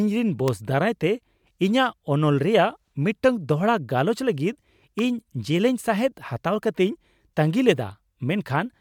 ᱤᱧᱨᱮᱱ ᱵᱚᱥ ᱫᱟᱨᱟᱭᱛᱮ ᱤᱧᱟᱹᱜ ᱚᱱᱚᱞ ᱨᱮᱭᱟᱜ ᱢᱤᱫᱴᱟᱝ ᱫᱚᱲᱦᱟ ᱜᱟᱞᱚᱪ ᱞᱟᱹᱜᱤᱫ ᱤᱧ ᱡᱮᱞᱮᱧ ᱥᱟᱸᱦᱮᱫ ᱦᱟᱛᱟᱣ ᱠᱟᱛᱤᱧ ᱛᱟᱺᱜᱤ ᱞᱮᱫᱟ, ᱢᱮᱱᱠᱷᱟᱱ